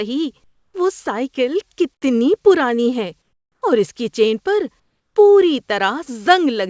سہی وہ سائیکل کتنی پرانی ہے اور اس کی چین پر پوری طرح زنگ لگ